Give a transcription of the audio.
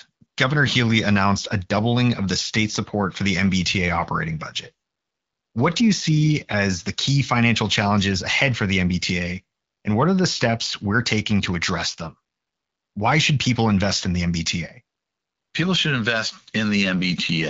Governor Healey announced a doubling of the state support for the MBTA operating budget. What do you see as the key financial challenges ahead for the MBTA, and what are the steps we're taking to address them? Why should people invest in the MBTA? People should invest in the MBTA